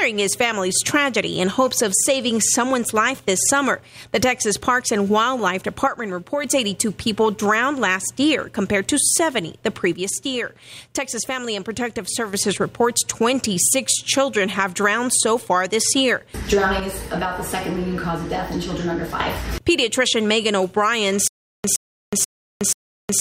his family's tragedy in hopes of saving someone's life this summer. The Texas Parks and Wildlife Department reports 82 people drowned last year compared to 70 the previous year. Texas Family and Protective Services reports 26 children have drowned so far this year. Drowning is about the second leading cause of death in children under five. Pediatrician Megan O'Brien